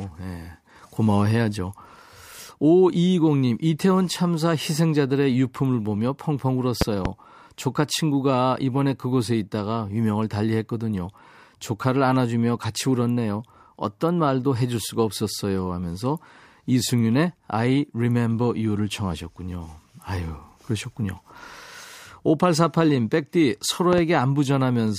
예, 고마워해야죠. 5220님, 이태원 참사 희생자들의 유품을 보며 펑펑 울었어요. 조카 친구가 이번에 그곳에 있다가 유명을 달리했거든요. 조카를 안아주며 같이 울었네요. 어떤 말도 해줄 수가 없었어요 하면서 이승윤의 I remember you를 청하셨군요. 아유, 그러셨군요. 5848님, 백디, 서로에게 안부 전하면서